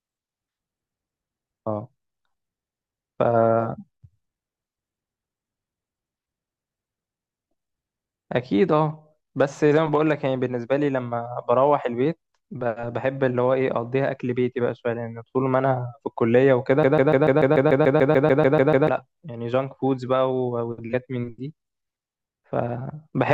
اه فأكيد اه بس زي ما بقول لك يعني بالنسبة لي لما بروح البيت ب- بحب اللي هو ايه أقضيها أكل بيتي بقى شوية لأن طول ما أنا في الكلية وكده لأ يعني جانك فودز بقى ودليفري وحاجات من دي فبحب